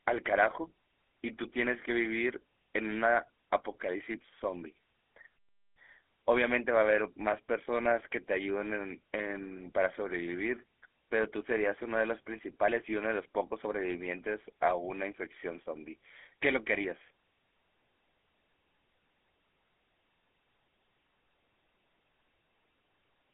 al carajo y tú tienes que vivir en una apocalipsis zombie? Obviamente va a haber más personas que te ayuden en- en- para sobrevivir, pero tú serías uno de los principales y uno de los pocos sobrevivientes a una infección zombie. ¿Qué es lo que harías?